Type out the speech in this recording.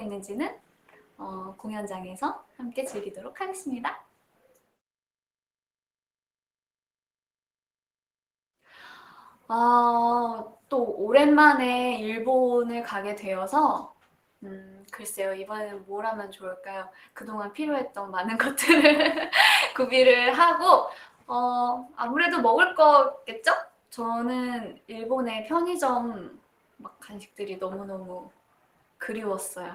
준비했는지는 어, 공연장에서 함께 즐기도록 하겠습니다. 어, 또 오랜만에 일본을 가게 되어서 음, 글쎄요. 이번에는 뭘 하면 좋을까요? 그동안 필요했던 많은 것들을 구비를 하고 어, 아무래도 먹을 거겠죠? 저는 일본의 편의점 막 간식들이 너무너무 그리웠어요.